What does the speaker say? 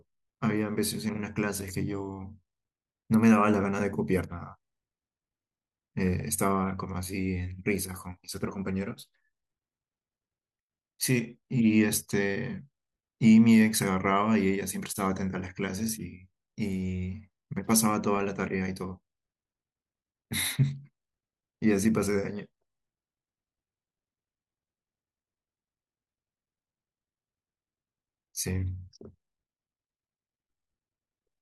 había veces en unas clases que yo no me daba la gana de copiar nada. Eh, estaba como así en risas con mis otros compañeros. Sí, y este, y mi ex agarraba y ella siempre estaba atenta a las clases y, y me pasaba toda la tarea y todo. Y así pasé de año. Sí.